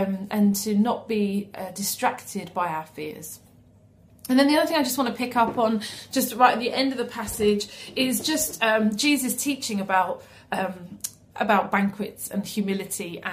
um, and to not be uh, distracted by our fears. And then the other thing I just want to pick up on, just right at the end of the passage, is just um, Jesus teaching about um, about banquets and humility,